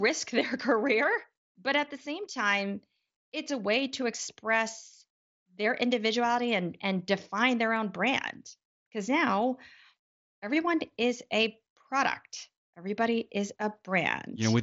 risk their career but at the same time, it's a way to express their individuality and, and define their own brand. Because now everyone is a product, everybody is a brand. You know, with